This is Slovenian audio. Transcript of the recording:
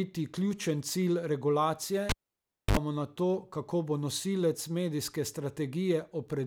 biti ključen cilj regulacije čakamo na to, kako bo nosilec medijske strategije